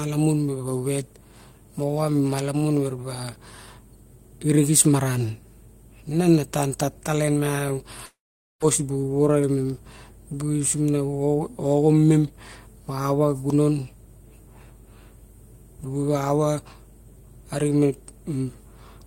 vos dibu vovoro ravinem mibu yusim a oxomem ava xa gunen mibu ava